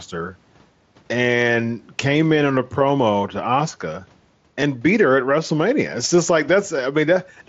roster and came in on a promo to Asuka and beat her at WrestleMania. It's just like that's I mean that